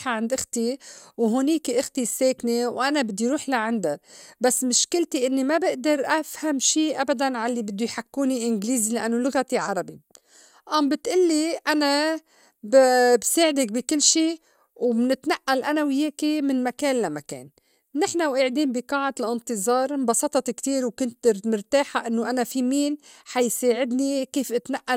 عند إختي وهُنيكة إختي ساكنة وأنا بدّي روح لعِندا بس مشكلتي إنّي ما بأدر أفهم شي أبداً علّي بدّو يحكّوني إنغليزي لإنّو لُغتي عربي آم بتئلّي أنا ب- بساعدك بي كل شي ومتنئّل أنا ويّاكي من مكان لمكان. نحن وئاعدين بي قاعة الإنتظار انبسطت كتير وكنت مرتاحة إنّو أنا في مين حيساعدني كيف إتنئّل